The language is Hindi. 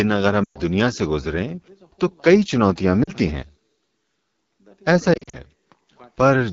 दिन अगर हम दुनिया से गुजरें तो कई चुनौतियां मिलती हैं ऐसा ही है पर